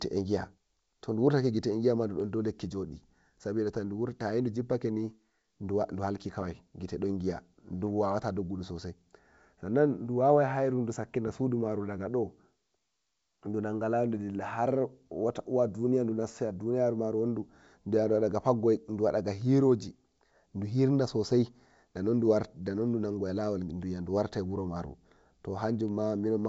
eh gi'a to duwurtake gite eh giama dudon dau lekki jodi toyi du jiffaki bo ni duhalki kawai duwawata dogguki sosai sannan duwawai hairu du sakkina sudu maru do du nanga lawa didil har wata uwa duniya dunassa duwarta daga hiroji duhirna sosai enon dun nanga lawal duwi'a du hirnai sosai enon du nanga lawo du wi'a du war tai wuro maru to hanjum minon